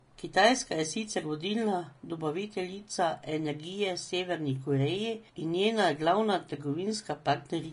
Kitajska je sicer vodilna dobaviteljica energije Severni Koreji in njena glavna trgovinska partnerica.